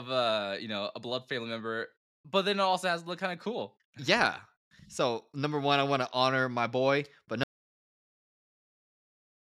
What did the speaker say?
uh, you know, a blood family member, but then it also has to look kind of cool. Yeah. So number one, I want to honor my boy, but number